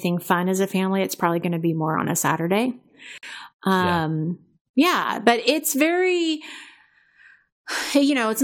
anything fun as a family, it's probably going to be more on a Saturday. Um yeah. yeah, but it's very you know, it's